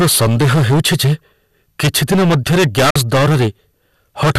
ସନ୍ଦେହ ହେଉଛି ଯେ କିଛି ଦିନ ମଧ୍ୟରେ ଗ୍ୟାସ୍ ଦରରେ